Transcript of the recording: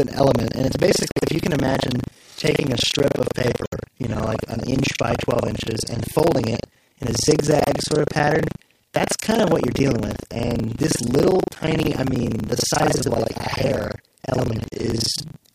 element and it's basically if you can imagine taking a strip of paper you know like an inch by 12 inches and folding it in a zigzag sort of pattern that's kind of what you're dealing with and this little tiny i mean the size of like a hair element is